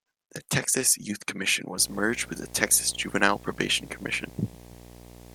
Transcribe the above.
The Texas Youth Commission was merged with the Texas Juvenile Probation Commission.